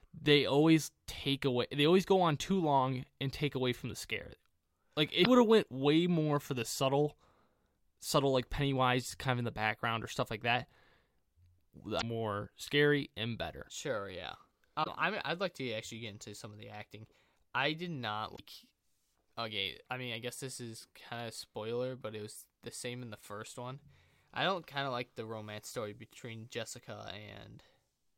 they always take away. They always go on too long and take away from the scare. Like if, would have went way more for the subtle, subtle like Pennywise kind of in the background or stuff like that, more scary and better. Sure, yeah. i I'd like to actually get into some of the acting. I did not like. Okay, I mean, I guess this is kind of spoiler, but it was the same in the first one. I don't kind of like the romance story between Jessica and